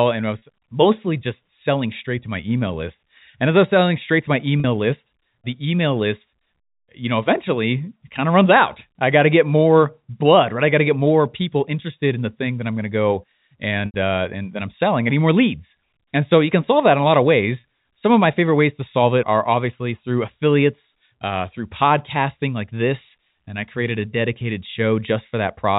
and I was mostly just selling straight to my email list. And as I was selling straight to my email list, the email list, you know, eventually kind of runs out. I got to get more blood, right? I got to get more people interested in the thing that I'm going to go and uh, and that I'm selling. I need more leads, and so you can solve that in a lot of ways. Some of my favorite ways to solve it are obviously through affiliates, uh, through podcasting like this. And I created a dedicated show just for that